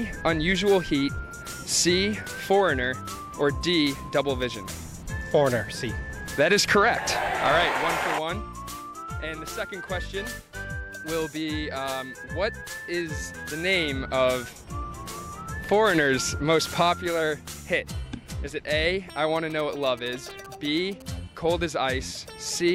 Unusual Heat, C, Foreigner, or D, Double Vision? Foreigner, C. That is correct. All right, one for one. And the second question will be um, what is the name of Foreigner's most popular hit? Is it A, I Wanna Know What Love Is, B, Cold as Ice, C,